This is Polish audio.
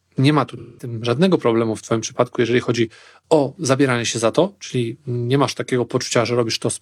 nie ma tutaj tym żadnego problemu w Twoim przypadku, jeżeli chodzi o zabieranie się za to, czyli nie masz takiego poczucia, że robisz to z